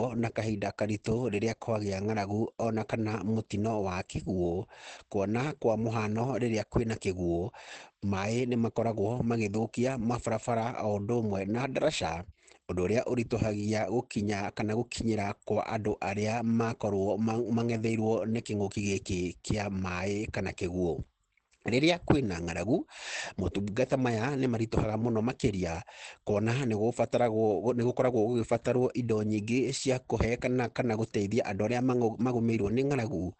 na kahinda karitũ rĩrĩa kwagĩa ng'aragu ona kana mũtino wa kĩguũ. Kuona kwa mũhano rĩrĩa kwĩ na kĩguũ, maĩ nĩ makoragwo magĩthũkia mabarabara o ũndũ ũmwe na ndaraca. Ũndũ ũrĩa ũritũhagia gũkinya kana gũkinyĩra kwa andũ arĩa makorwo mang'etheirwo nĩ kĩng'ũki gĩkĩ kĩa maĩ kana kĩguũ. Rĩrĩa kwĩna ng'aragu, motungata maya nĩ maritũhaga mũno makĩria, kuona nĩ gũbataragwo, nĩ gũkoragwo gũgĩbatarwo indo nyingĩ cia kũhe kana kana gũteithia andũ arĩa magomeirwo nĩ ng'aragu.